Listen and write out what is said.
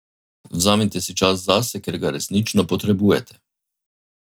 Vzemite si čas zase, ker ga resnično potrebujete.